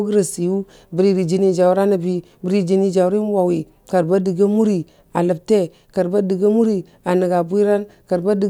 səiyʊ bəri rəjənijaura nəbbi bəri jəni jawn waʊwi bəri kari ba dəgga mʊri a lʊk te karba dəya muri a nənya bwiran, kari ba dəga